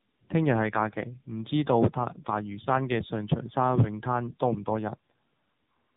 聽日係假期，唔知道大嶼山嘅上長沙泳灘多唔多人？